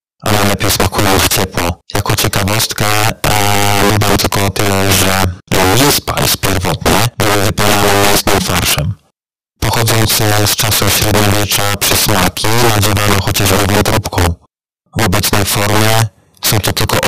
a najlepiej smakują na ciepło. Jako ciekawostkę e, dodam tylko tyle, że e, mean spice pierwotnie były wypełniane mięsnym farszem. Pochodzące z czasów średniowiecza przysmaki nadziewano chociażby wątróbką. W obecnej formie są to tylko